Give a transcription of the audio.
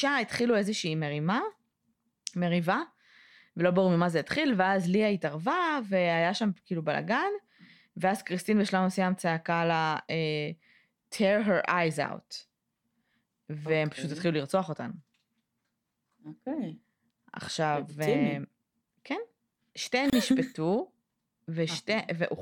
התחילו איזושהי מרימה, מריבה, ולא ברור ממה זה התחיל, ואז ליה התערבה, והיה שם כאילו בלאגן, ואז קריסטין בשלב מסוים צעקה לה, אה, tear her eyes out, והם okay. פשוט אוקיי. התחילו לרצוח אותן. אוקיי. Okay. עכשיו, כן, שתיהן נשפטו, ושתי,